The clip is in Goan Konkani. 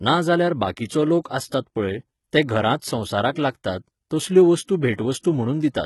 ना जाल्यार बाकीचो लोक आसतात पळय, ते घरांत संवसाराक लागतात, तसल्यो वस्तू भेटवस्तू म्हणून दितात.